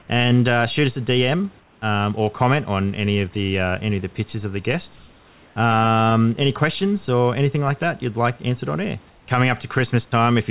and uh, shoot us a DM um, or comment on any of the uh, any of the pictures of the guests. Um, any questions or anything like that you'd like answered on air? Coming up to Christmas time, if